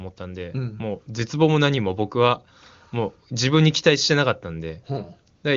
思ったんで、うん、もう絶望も何も僕はもう自分に期待してなかったんで、うん、